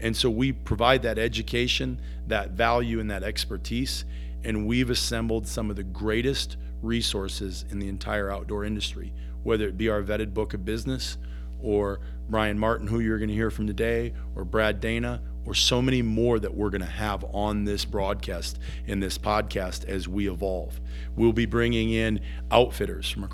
And so we provide that education, that value, and that expertise. And we've assembled some of the greatest resources in the entire outdoor industry, whether it be our vetted book of business or Brian Martin, who you're going to hear from today, or Brad Dana, or so many more that we're going to have on this broadcast in this podcast as we evolve. We'll be bringing in outfitters from